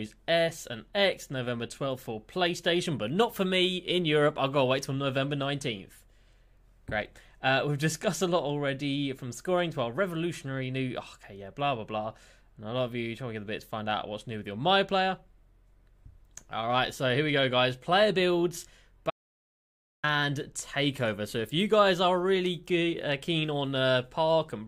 S and X, November 12th for PlayStation, but not for me in Europe. I've got to wait till November 19th. Great. Uh, we've discussed a lot already from scoring to our revolutionary new. Oh, okay, yeah, blah, blah, blah. And lot of you. Chomping at the bit to find out what's new with your My Player. All right, so here we go, guys. Player builds, and takeover. So if you guys are really uh, keen on uh, park and